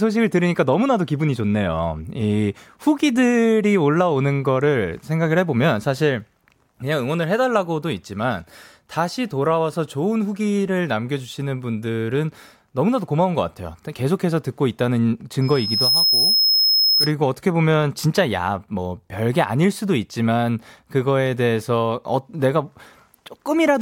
소식을 들으니까 너무나도 기분이 좋네요. 이 후기들이 올라오는 거를 생각을 해보면 사실 그냥 응원을 해달라고도 있지만 다시 돌아와서 좋은 후기를 남겨주시는 분들은 너무나도 고마운 것 같아요. 계속해서 듣고 있다는 증거이기도 하고, 그리고 어떻게 보면 진짜 야, 뭐, 별게 아닐 수도 있지만, 그거에 대해서, 어, 내가 조금이라도